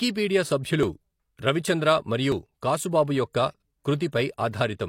Wikipedia సభ్యులు రవిచంద్ర మరియు కాసుబాబు యొక్క కృతిపై ఆధారితం.